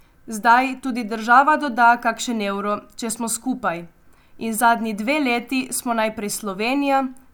Zdaj tudi država doda kakšen evro, če smo skupaj, in zadnji dve leti smo najprej Slovenija in